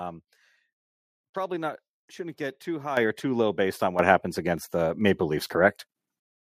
Um, probably not, shouldn't get too high or too low based on what happens against the Maple Leafs, correct?